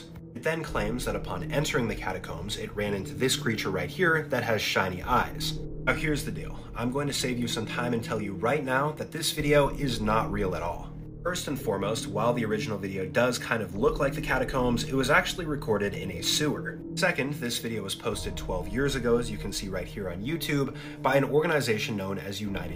It then claims that upon entering the catacombs, it ran into this creature right here that has shiny eyes. Now here's the deal. I'm going to save you some time and tell you right now that this video is not real at all. First and foremost, while the original video does kind of look like the catacombs, it was actually recorded in a sewer. Second, this video was posted 12 years ago, as you can see right here on YouTube, by an organization known as United